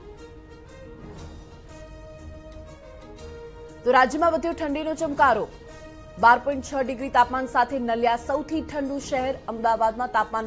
તો રાજ્યમાં વધ્યો ઠંડીનો ચમકારો બાર પોઈન્ટ છ ડિગ્રી તાપમાન સાથે નલિયા સૌથી ઠંડુ શહેર અમદાવાદમાં તાપમાન